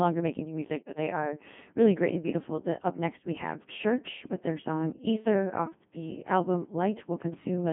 longer making new music, but they are really great and beautiful. The, up next, we have CHRCH with their song Aether off the album Light Will Consume